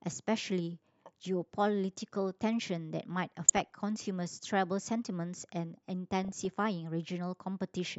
especially geopolitical tension that might affect consumer travel sentiments and intensifying regional competition